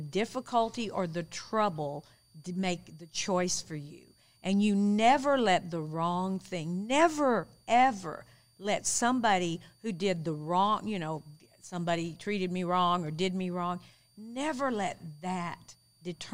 difficulty or the trouble make the choice for you. And you never let the wrong thing, never, ever let somebody who did the wrong, you know, somebody treated me wrong or did me wrong, never let that